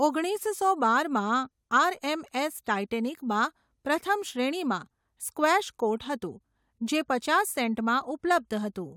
ઓગણીસસો બારમાં, આરએમએસ ટાઇટેનિકમાં પ્રથમ શ્રેણીમાં સ્ક્વેશ કોર્ટ હતું, જે પચાસ સેન્ટમાં ઉપલબ્ધ હતું.